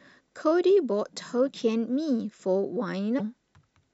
Codie bought Hokkien Mee for Waino